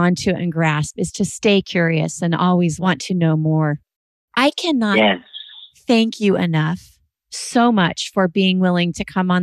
on to and grasp is to stay curious and always want to know more. I cannot yes. thank you enough so much for being willing to come on